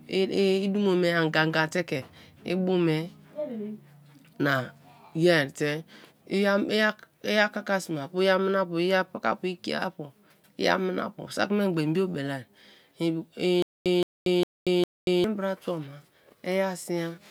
i dumo me anga gan te ke i bume na yea te i a ka ka sme-a pu, imina pu, i-apa-apu, i kiapu, i-aminapu; pa i sin